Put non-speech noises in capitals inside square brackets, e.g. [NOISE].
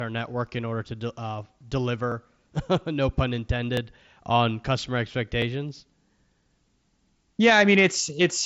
our network in order to de- uh, deliver, [LAUGHS] no pun intended, on customer expectations? Yeah, I mean it's it's